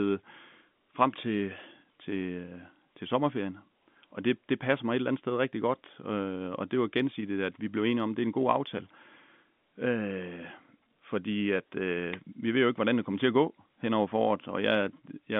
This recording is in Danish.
hed frem til, til, øh, til sommerferien. Og det, det passer mig et eller andet sted rigtig godt. Øh, og det var gensidigt, at vi blev enige om, at det er en god aftale. Øh, fordi at øh, vi ved jo ikke, hvordan det kommer til at gå hen over foråret, og jeg, jeg er